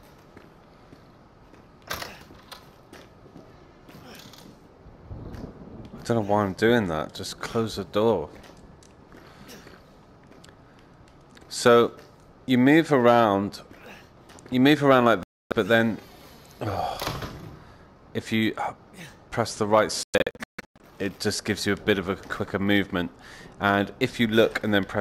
don't know why I'm doing that. Just close the door. So you move around. You move around like but then oh, if you uh, press the right stick, it just gives you a bit of a quicker movement. And if you look and then press